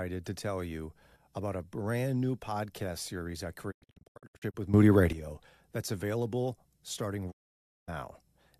to tell you about a brand new podcast series I created in partnership with Moody Radio that's available starting now.